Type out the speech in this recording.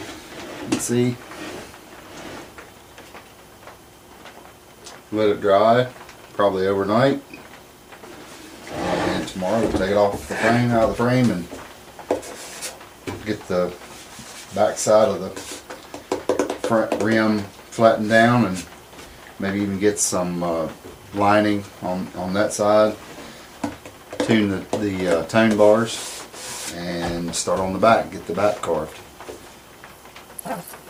let see. Let it dry, probably overnight. And tomorrow we'll take it off the frame out of the frame and get the back side of the front rim flattened down and maybe even get some uh, lining on, on that side, tune the, the uh, tone bars, and start on the back, get the back carved.